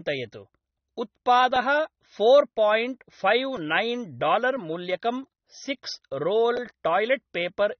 चिन्तयतु, उत्पादः four point five nine dollar मूल्यकं सिक्स् रोल् टायलेट् पेपर्